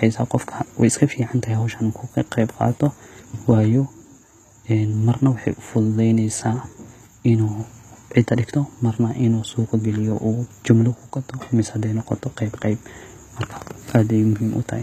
baxeysa qofka wee iska fiicantahay howshan marku ka qeeb qato wayo marna waxee ufududeeneysa inuu cida dhigto narna inuu suuqa galiyo uu jumlo ku gato mise hade noqoto qeeb qeeb marka aad bee muhiim utahay.